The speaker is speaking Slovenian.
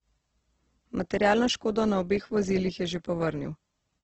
Materialno škodo na obeh vozilih je že povrnil.